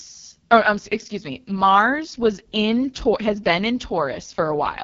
or um, excuse me, Mars was in Tor- has been in Taurus for a while,